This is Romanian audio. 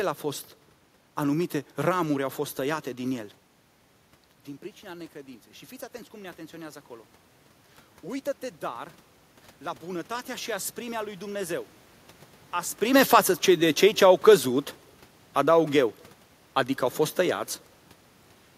el a fost, anumite ramuri au fost tăiate din el, din pricina necredinței. Și fiți atenți cum ne atenționează acolo. Uită-te dar la bunătatea și asprimea lui Dumnezeu. Asprime față de cei ce au căzut, adaug eu, adică au fost tăiați,